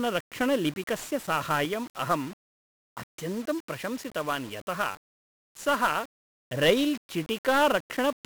रेल्यानारक्षणलिपिकस्य साहाय्यम् अहं अत्यन्तं प्रशंसितवान् यतः सः रैल् चिटिकारक्षणप्रक्रियायाः